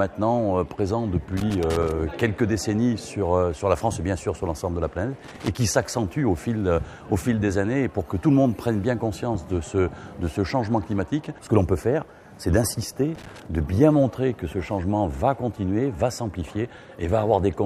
maintenant euh, présent depuis euh, quelques décennies sur, la France et bien sûr sur l'ensemble de la planète et qui s'accentue au fil, des années pour que tout le monde prenne bien conscience de ce, de ce changement climatique, ce que l'on peut faire, c'est d'insister, de bien montrer que ce changement va continuer, va s'amplifier et va avoir des